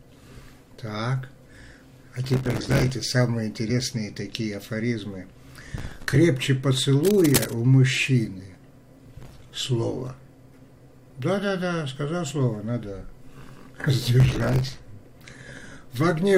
Так, а теперь знаете самые интересные такие афоризмы. Крепче поцелуя у мужчины слово. Да-да-да, сказал слово, надо ну сдержать. В огне